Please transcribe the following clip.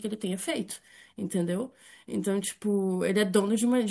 que ele tenha feito, entendeu? Então, tipo, ele é dono de uma, de uma